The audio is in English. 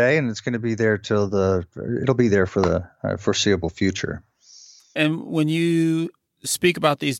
and it's going to be there till the it'll be there for the uh, foreseeable future. And when you speak about these